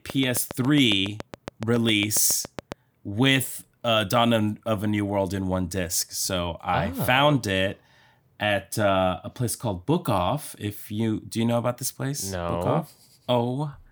PS3 release with uh, Dawn of a New World in one disc. So I oh. found it at uh, a place called Book Off. If you do you know about this place? No. Book Off. Oh